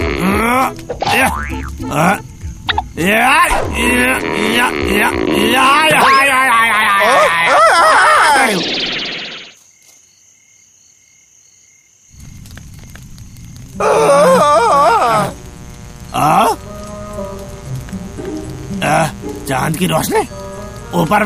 Oh! चांद की रोशनी ऊपर